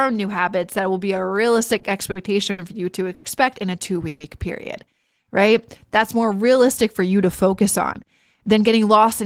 new habits that will be a realistic expectation for you to expect in a two week period, right? That's more realistic for you to focus on than getting lost